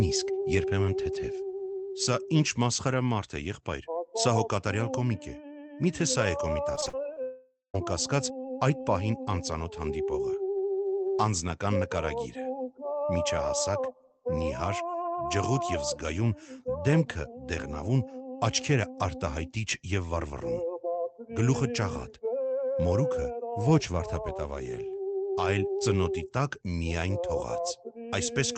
նույնիսկ երբեմն թեթև։ Սա ինչ մասխարա մարդ է, եղբայր։ Սա հոգատարյալ կոմիկ է։ Միթե սա է կոմիտասը, անկասկած այդ պահին անծանոթ հանդիպողը։ Անձնական նկարագիրը։ Միջահասակ, նիհար, ջղուտ եւ զգայուն, դեմքը դեղնավուն, աչքերը արտահայտիչ եւ վարվռում։ Գլուխը ճաղատ, մորուքը ոչ վարդապետավայել, այլ ծնոտի տակ միայն թողած այսպես